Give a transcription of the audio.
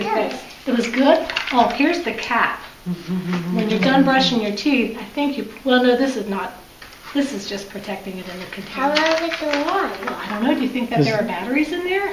toothpaste? It was good? Oh, here's the cap. When you're done brushing your teeth, I think you, well, no, this is not, this is just protecting it in the container. How long is it on? I don't know. Do you think that there are batteries in there?